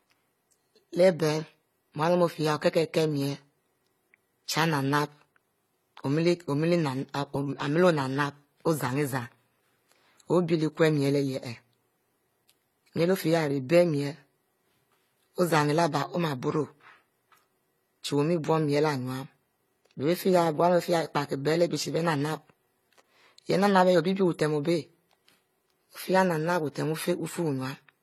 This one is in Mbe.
leh bieh wuluom ofic yah okiele miel chic nap-nap ozan chic obie lehkum miel ari ire miele lefie ari abic miel ozan leh bie oma boro eh om chie obum miel innu buluom ofie ipic miel chie nap-nap yah nap nay obic bie butem obie